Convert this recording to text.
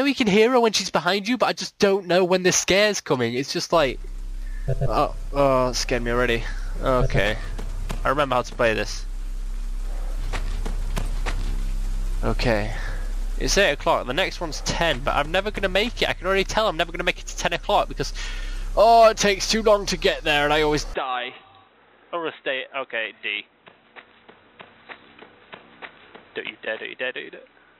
you can hear her when she's behind you, but I just don't know when the scare's coming. It's just like, oh, oh, scared me already. Okay. I remember how to play this. Okay. It's 8 o'clock, the next one's 10, but I'm never going to make it. I can already tell I'm never going to make it to 10 o'clock because, oh, it takes too long to get there and I always die. I'm going to stay, okay, D. Don't you dare, don't you dare, don't you dare.